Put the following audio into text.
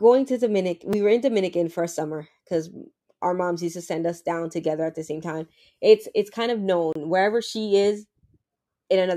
going to Dominic. We were in Dominican for a summer because our moms used to send us down together at the same time. It's it's kind of known wherever she is in another